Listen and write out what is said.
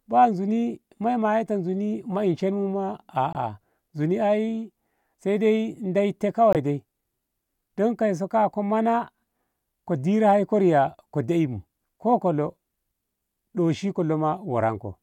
baya zuni mai maye ta zuni ma'inshenmu ma a a zuni ai sai dai daite kawai dai don kaiso ka. a ko mana ko dire hai ko riya ko de i bu ko ka lo ɗoshi ko loma woranko